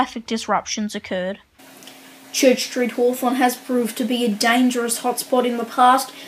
traffic disruptions occurred. Church Street Hawthorn has proved to be a dangerous hotspot in the past,